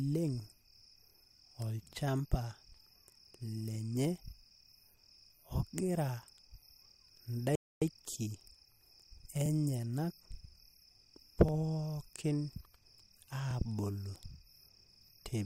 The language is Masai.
olchamba lenye, ogira idaiki enyanak pookin abulu,